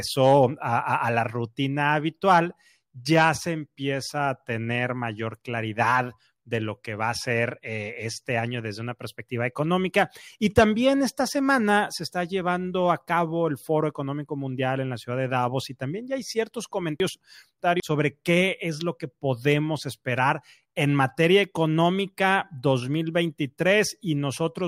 regresó a la rutina habitual, ya se empieza a tener mayor claridad de lo que va a ser eh, este año desde una perspectiva económica. Y también esta semana se está llevando a cabo el Foro Económico Mundial en la ciudad de Davos y también ya hay ciertos comentarios sobre qué es lo que podemos esperar en materia económica 2023 y nosotros